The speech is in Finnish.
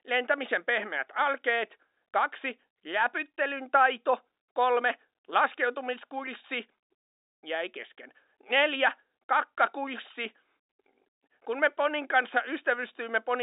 Lentämisen pehmeät alkeet. 2. Läpyttelyn taito. 3. Laskeutumiskurssi. Jäi kesken. 4. Kakkakurssi. Kun me Ponin kanssa ystävystyimme, Poni